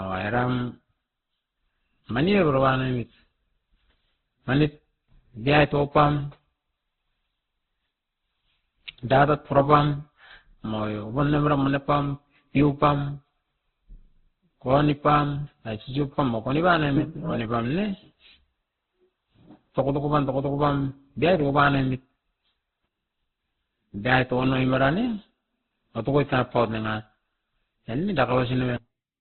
mawa eram mani okoro wan oimit, manit biai taupam, dabep pura pam moi okuan ne mura mone pam, biu pam, koan ni pam, isisiop pam mokuani panoimit, mokuani pam ne tokotoko pam, tokotoko pam, biait ni panoimit. Biat wan nai mara ne, atokoit tataut menat, eni daka uasi noven.